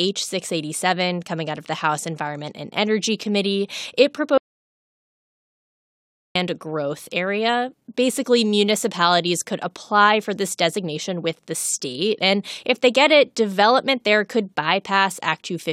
H687, coming out of the House Environment and Energy Committee, it proposes planned growth area. Basically, municipalities could apply for this designation with the state, and if they get it, development there could bypass Act 250